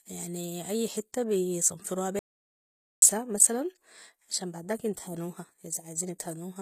يعني أي حتة بيصنفروا بيها ملسا مثلاً عشان بعداك يدهنوها اذا عايزين يدهنوها